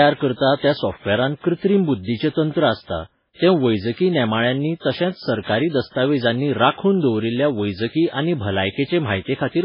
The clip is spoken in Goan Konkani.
तयार करता त्या सॉफ्टवॅरांत कृत्रीम बुद्दीचें तंत्र आसता, तें वैजकी नेमाळ्यांनी तशेंच सरकारी दस्तावेजांनी राखून दवरिल्ल्या वैजकी आनी भलायकेचे म्हायतेखातीर